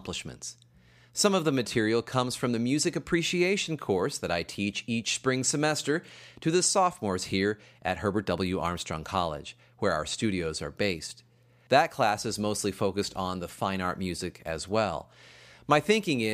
accomplishments. Some of the material comes from the music appreciation course that I teach each spring semester to the sophomores here at Herbert W. Armstrong College, where our studios are based. That class is mostly focused on the fine art music as well my thinking